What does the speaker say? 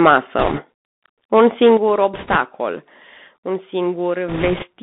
masă. Un singur obstacol, un singur